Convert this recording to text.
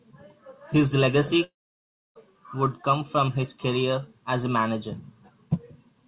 His legacy, would come from his career as a manager.